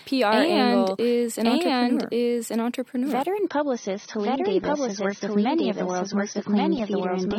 PR angle and is an entrepreneur. Veteran publicist Helene Davis has worked with many of the world's most acclaimed theater and